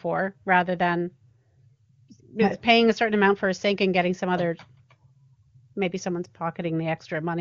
for rather than right. paying a certain amount for a sink and getting some other maybe someone's pocketing the extra money